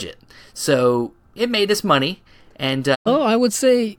So it made us money. And um, oh, I would say